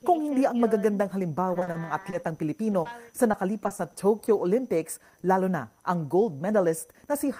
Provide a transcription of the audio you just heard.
kung hindi ang magagandang halimbawa ng mga ah, atletang Pilipino sa nakalipas na Tokyo Olympics, lalo na ang gold medalist na si